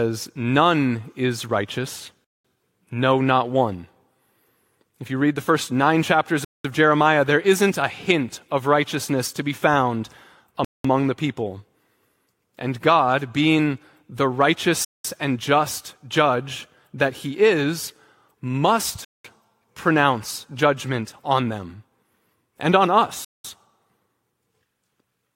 says, "None is righteous, no not one." If you read the first 9 chapters of Jeremiah, there isn't a hint of righteousness to be found among the people. And God, being the righteous and just judge that he is, must pronounce judgment on them and on us